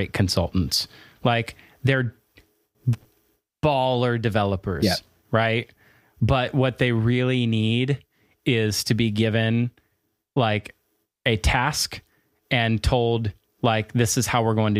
consultants. Like they're baller developers, yeah. right? But what they really need is to be given like a task and told like this is how we're going to